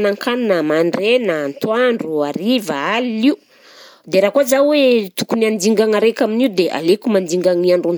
fihinanan-kanina mandraina, antoandro, hariva, alina io dia raha koa zaho hoe tokony handingana raiky amin'io dia aleoko mandingagna ny andro